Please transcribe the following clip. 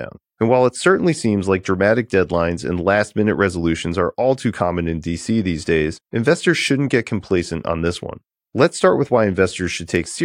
And while it certainly seems like dramatic deadlines and last minute resolutions are all too common in DC these days, investors shouldn't get complacent on this one. Let's start with why investors should take